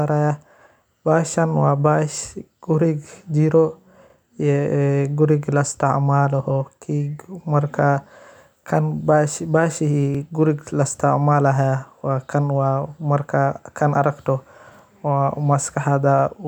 lasaraya , bahashaan wa bash guriga jiro, ee guriga laisticmalo marka kan bahashi gutiga laisticmalayo wa kaan marka kaan aragto, wa maskaxda